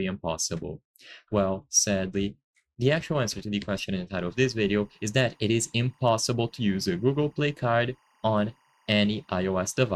impossible? Well, sadly, the actual answer to the question in the title of this video is that it is impossible to use a Google Play Card on any iOS